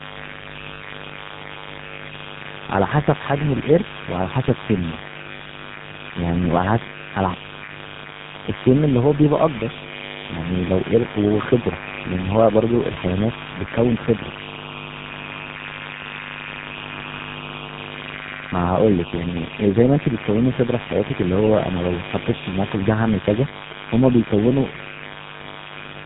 على حسب حجم القرش وعلى حسب سنه يعني وعلى حسب على السن اللي هو بيبقى اكبر يعني لو قر... وخبره لان هو برضو الحيوانات بتكون خبره ما هقولك يعني زي ما انت بتكوني خبره في حياتك اللي هو انا لو اتحطيت في الموقف ده هعمل كذا هما بيكونوا